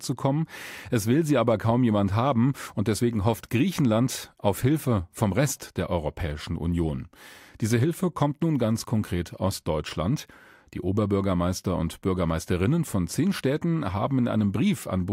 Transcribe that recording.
unterzukommen. Es will sie aber kaum jemand haben und deswegen hofft Griechenland auf Hilfe vom Rest der Europäischen Union. Diese Hilfe kommt nun ganz konkret aus Deutschland. Die Oberbürgermeister und Bürgermeisterinnen von zehn Städten haben in einem Brief an